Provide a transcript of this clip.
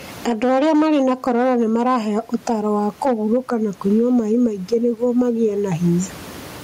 Andũ arĩa marĩ na corona nĩ maraheo ũtaaro wa kũhurũka na kũnyua maaĩ maingĩ nĩguo magĩe na hinya.